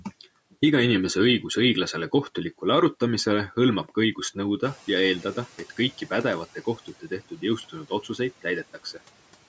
Iga inimese õigus õiglasele kohtulikule arutamisele hõlmab ka õigust nõuda ja eeldada, et kõiki pädevate kohtute tehtud jõustunud otsuseid täidetakse.